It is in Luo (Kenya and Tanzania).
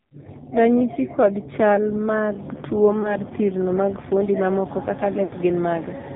ranyisi kod chal mag tuo thirno mag fuondi mamoko kaka lep gin mage?